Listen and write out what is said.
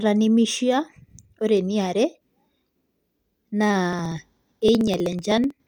nemishia, ore eniare naa einyal enchan